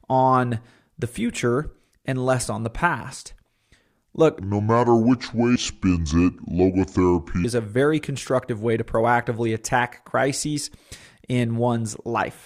on the future and less on the past. Look, no matter which way spins it, logotherapy is a very constructive way to proactively attack crises in one's life.